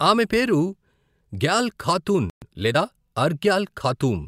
ఆమె పేరు గ్యాల్ ఖాతున్ లేదా అర్గ్యాల్ ఖాతూమ్.